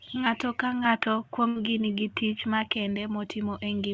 Ng'ato ka ng'ato kuomgi nigi tich makende motimo e ngima